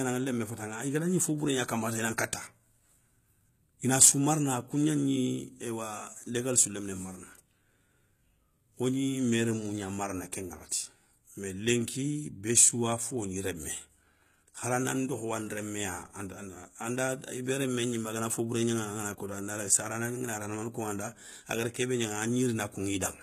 yanaŋa, lémé fétaŋa i ga na gni fo bouré gna kama nta i na nkata. I na sou marna kou gna gni éywa légalé sou léminé marana, o gni mé rémou gna marana kén ŋakhati mé lenki bé sou ya foni rémé haranan dokho wandé réméya anda i bé rémé gnimé agana fo bouré gnaŋaŋa angan kotou anda rayi, sarana ngana ri ana mané koŋanda, a gada kébé gna agni rina koŋidaŋa,